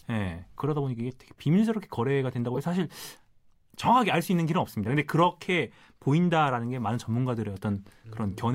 예, 그러다 보니 까 이게 되게 비밀스럽게 거래가 된다고 해서 사실 정확히 알수 있는 길은 없습니다. 근데 그렇게 보인다라는 게 많은 전문가들의 어떤 그런 음.